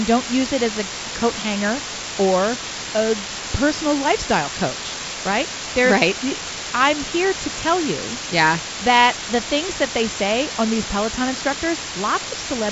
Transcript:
don't use it as a coat hanger or a personal lifestyle coach. Right? There's, right. The, I'm here to tell you. Yeah. That the things that they say on these Peloton instructors, lots of